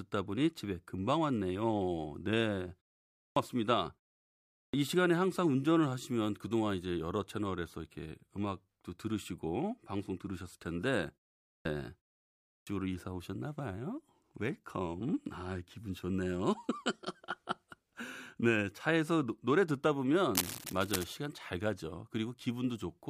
듣다 보니 집에 금방 왔네요. 네. 고맙습니다. 이 시간에 항상 운전을 하시면 그동안 이제 여러 채널에서 이렇게 음악도 들으시고 방송 들으셨을 텐데, 네. 이쪽으로 이사 오셨나 봐요. 웰컴. 아, 기분 좋네요. 네, 차에서 노래 듣다 보면 맞아요. 시간 잘 가죠. 그리고 기분도 좋고